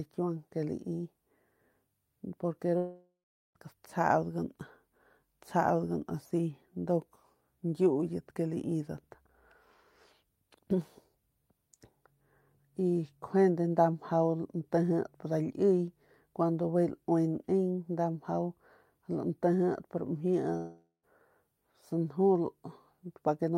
stikiuang ke lai porque datsjaudgan ru ñkiuyet kun nda liy bijiy laue y nda mjau lantijidp ramjit sanjul pa nu